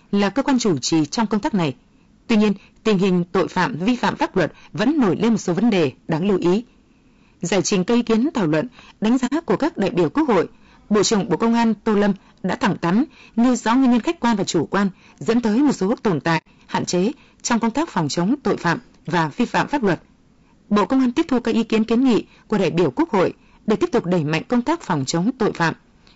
là cơ quan chủ trì trong công tác này. Tuy nhiên, tình hình tội phạm vi phạm pháp luật vẫn nổi lên một số vấn đề đáng lưu ý giải trình các ý kiến thảo luận, đánh giá của các đại biểu Quốc hội, Bộ trưởng Bộ Công an Tô Lâm đã thẳng thắn nêu rõ nguyên nhân khách quan và chủ quan dẫn tới một số tồn tại, hạn chế trong công tác phòng chống tội phạm và vi phạm pháp luật. Bộ Công an tiếp thu các ý kiến kiến nghị của đại biểu Quốc hội để tiếp tục đẩy mạnh công tác phòng chống tội phạm